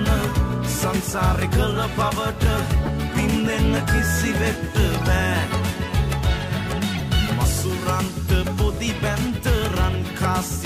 සංසාරෙ කළ පවට පින් දෙන්න කිසි වෙට බෑ මසුරන්ට පොදි බැන්තරන් කාසි